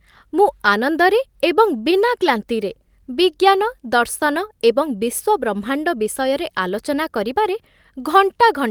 ମୁଁ ଆନନ୍ଦରେ ଏବଂ ବିନା କ୍ଲାନ୍ତିରେ ବିଜ୍ଞାନ, ଦର୍ଶନ ଏବଂ ବିଶ୍ୱବ୍ରହ୍ମାଣ୍ଡ ବିଷୟରେ ଆଲୋଚନା କରିବାରେ ଘଣ୍ଟା